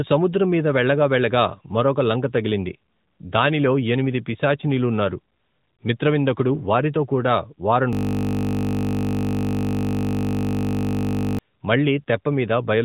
సముద్రం మీద వెళ్ళగా వెళ్ళగా మరొక లంక తగిలింది. దానిలో ఎనిమిది పిశాచినులున్నారు.మిత్రవిందకుడు వారితో కూడా వారం మళ్ళీ తెప్ప మీద